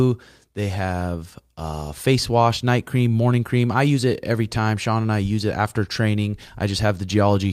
they have uh, face wash, night cream, morning cream. I use it every time. Sean and I use it after training. I just have the geologie